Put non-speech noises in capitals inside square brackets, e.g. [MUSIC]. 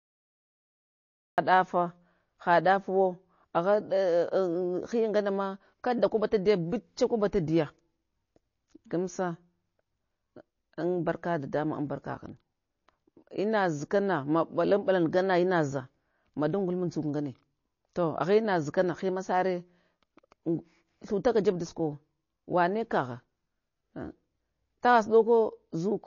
ɗafa haɗafuwa, agha [HESITATION] hiya angana ma kada kwaɓa tadufa becha kwaɓa tadiya, gamsa, an barka dadamun an barkathun, ei inazkana ma ɓalan ɓalal gana maza, mada ngulma ndzuk ngane to agha mazkana hiya masare un thutaka jeb da sukuwo, wane kagha an tagha suɗoko